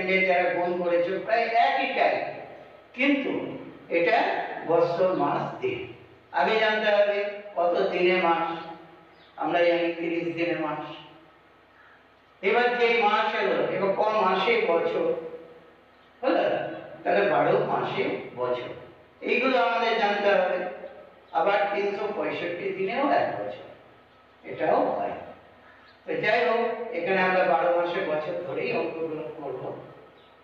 যারা গুণ করেছে প্রায় একই টাইম কিন্তু এটা বছর মাস দিন আগে জানতে হবে কত দিনে মাস আমরা জানি তিরিশ দিনে মাস এবার যে মাস এলো এবার ক মাসে বছর হলো তাহলে বারো মাসে বছর এইগুলো আমাদের জানতে হবে আবার তিনশো পঁয়ষট্টি দিনেও এক বছর এটাও হয় তো যাই হোক এখানে আমরা বারো মাসে বছর ধরেই অংশগ্রহণ করব